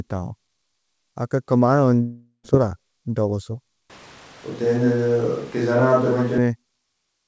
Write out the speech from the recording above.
taú, haki kumanuũ ndedu sura ndogusú. Kôi to di kizenu-ã durrunjini,